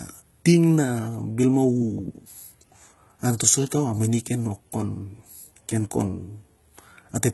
ting na bel ma u inan toltol gau a mani i ken kon atete